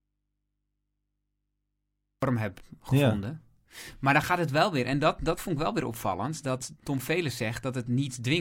inderdaad vorm hebt gevonden. Maar dan gaat het wel weer, en dat, dat vond ik wel weer opvallend, dat Tom Veles zegt dat het niet